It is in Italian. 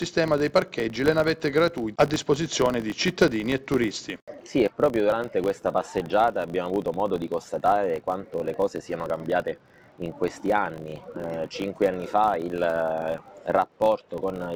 sistema dei parcheggi e le navette gratuite a disposizione di cittadini e turisti. Sì, e proprio durante questa passeggiata abbiamo avuto modo di constatare quanto le cose siano cambiate in questi anni. Eh, cinque anni fa il eh, rapporto con i